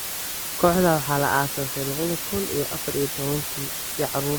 Kooxda waxaa la aasaasay labada kuun iyo afaar iyo tobaan-kii si carruurta